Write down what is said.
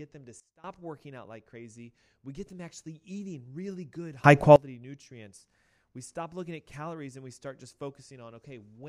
get them to stop working out like crazy. We get them actually eating really good, high quality nutrients. We stop looking at calories and we start just focusing on okay, when